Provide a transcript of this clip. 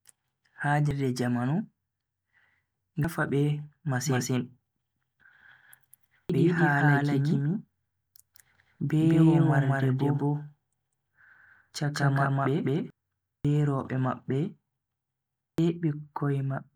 ha jangirde jamanu ngam nafa be masin. yidi hala gimi be womarde bo chaka mabbe roobe mabbe bikkoi mabbe